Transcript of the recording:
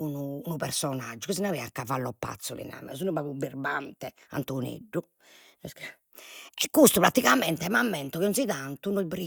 unu, unu personazu, chi si naraiat cavallo pazzo, li unu pagu birbante Antoneddu, e custu pratigamente m'ammento chi 'onzi tantu nos